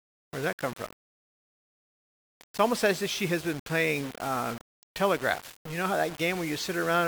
Where did that come from? It's almost as if she has been playing uh, telegraph. You know how that game where you sit around